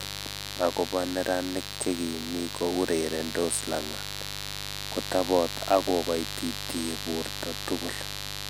agobo neranik chekimi ko urerendos langat, kotobot akokoititiyi borto tugul